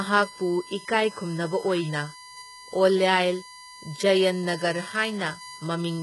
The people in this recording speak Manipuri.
ꯃꯍꯥꯛꯄꯨ ꯏꯀꯥꯢꯈꯨꯝꯅꯕ ꯑꯣꯏꯅ ꯑꯣꯂꯥꯏꯜ ꯖꯌꯟ ꯅꯒꯔ ꯍꯥꯢꯅ ꯃꯃꯤꯡ